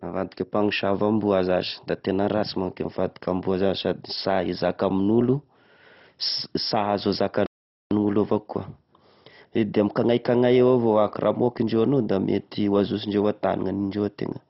Navadika a mpamosavy amboa zashy da tegna rasy manko i mivadiky amboa iza sady sy ahay izaka amin'olo, sy-sa ahazo zakan'olo avao koa, i da mikagnaikagnay avao ako, raha ambokan'indreo amy io da mety ho azohazondreo an-tagna, ny indreo tegna,